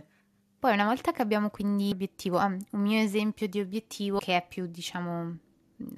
Poi una volta che abbiamo quindi obiettivo, ah, un mio esempio di obiettivo che è più diciamo